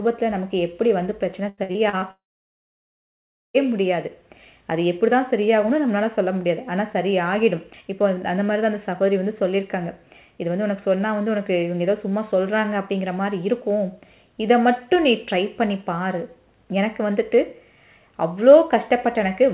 ரூபத்தில் நமக்கு எப்படி வந்து பிரச்சனை சரியாகும் முடியாது அது எப்படி தான் சரியாகும்னு நம்மளால் சொல்ல முடியாது ஆனால் சரியாகிடும் இப்போ அந்த மாதிரி தான் அந்த சகோதரி வந்து சொல்லியிருக்காங்க இது வந்து உனக்கு சொன்னால் வந்து உனக்கு இவங்க ஏதோ சும்மா சொல்கிறாங்க அப்படிங்கிற மாதிரி இருக்கும் இதை மட்டும் நீ ட்ரை பண்ணி பாரு எனக்கு வந்துட்டு அவ்வளோ கஷ்டப்பட்ட எனக்கு